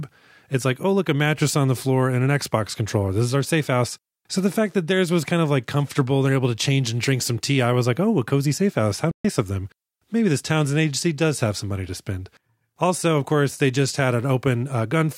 It's like, "Oh, look, a mattress on the floor and an Xbox controller. This is our safe house." So the fact that theirs was kind of like comfortable, they're able to change and drink some tea. I was like, "Oh, a cozy safe house. How nice of them." Maybe this Townsend agency does have some money to spend. Also, of course, they just had an open uh, gunfight